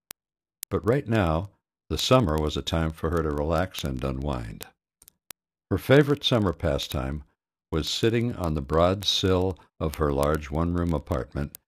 But right now, the summer was a time for her to relax and unwind. Her favorite summer pastime was sitting on the broad sill of her large one room apartment